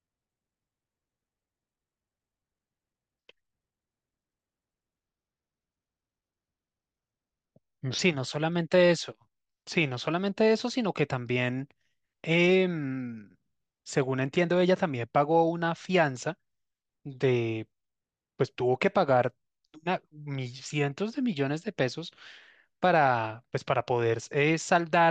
Sí, no solamente eso. Sí, no solamente eso, sino que también, em, según entiendo, ella también pagó una fianza de, pues tuvo que pagar una, mi- cientos de millones de pesos para, pues, para poder eh, saldar